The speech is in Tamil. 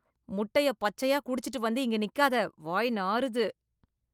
முட்டைய பச்சையா குடிச்சிட்டு வந்து இங்க நிக்காதே, வாய் நாறுது.